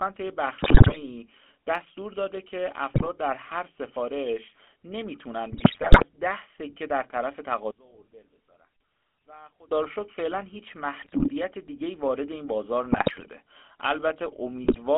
طی بخشنامه ای دستور داده که افراد در هر سفارش نمیتونن بیشتر از ده سکه در طرف تقاضا اردر بذارن و خدا رو فعلا هیچ محدودیت دیگه وارد این بازار نشده البته امیدوارم